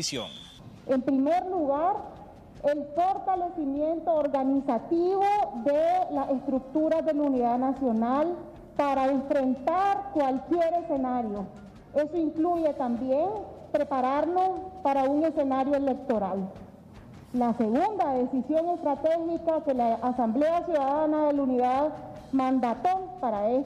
En primer lugar, el fortalecimiento organizativo de las estructuras de la unidad nacional para enfrentar cualquier escenario. Eso incluye también prepararnos para un escenario electoral. La segunda decisión estratégica que la Asamblea Ciudadana de la Unidad mandató para este